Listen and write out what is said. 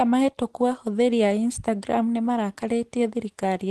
mahĩtũku ahũthĩri a Instagram nĩ marakarĩtie thirikari